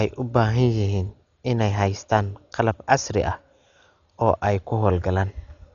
u baahan yihiin inay haystaan ??qalab casri ah oo ay ku hawl galaan.